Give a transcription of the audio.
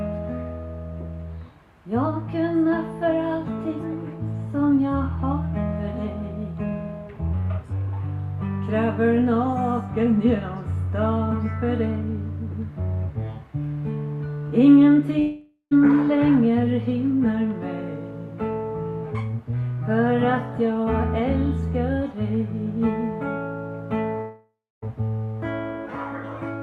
Jag kunde för allting som jag har för dig. Kräver naken genom stan för dig. Ingenting kan längre hindra mig för att jag älskar